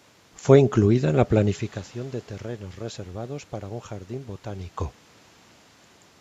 Fue incluida en la planificación de terrenos reservados para un "jardín botánico".